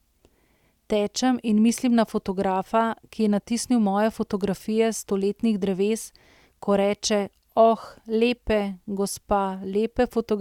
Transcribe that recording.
Tečem in mislim na fotografa, ki je natisnil moje fotografije stoletnih dreves, ko reče, oh, lepe, gospa, lepe